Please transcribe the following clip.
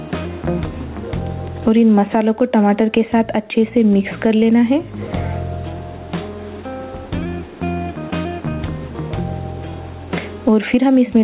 और इन मसालों को टमाटर के साथ अच्छे से मिक्स कर लेना है और फिर हम इसमें